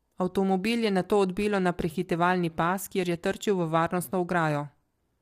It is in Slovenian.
Avtomobil je nato odbilo na prehitevalni pas, kjer je trčilo v varnostno ograjo.